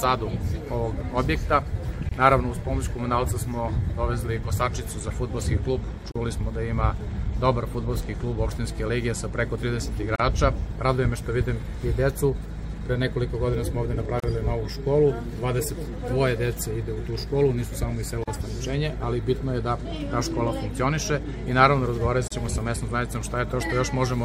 fasadu ovog objekta projekta. Naravno, uz pomoć komunalca smo dovezli kosačicu za futbolski klub. Čuli smo da ima dobar futbolski klub opštinske legije sa preko 30 igrača. Raduje me što vidim i decu. Pre nekoliko godina smo ovde napravili novu školu. 22 dece ide u tu školu, nisu samo iz sela staničenje, ali bitno je da ta škola funkcioniše i naravno razgovarat ćemo sa mesnom zajednicom šta je to što još možemo